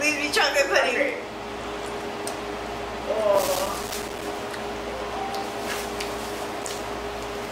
Please be chocolate pudding. Oh.